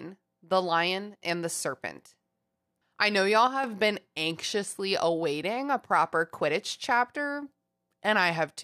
The Lion and the Serpent. I know y'all have been anxiously awaiting a proper Quidditch chapter, and I have